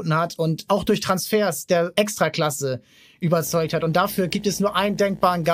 hat und auch durch Transfers der Extraklasse überzeugt hat. Und dafür gibt es nur einen denkbaren